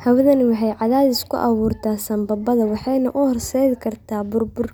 Hawadani waxay cadaadis ku abuurtaa sambabada waxayna u horseedi kartaa